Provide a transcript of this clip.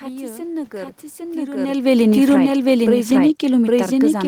बेयो खाथिसिन नोगोर तिरुनेलवेलीनिफ्राय ब्रैजिनै किल'मिटार गोजानाव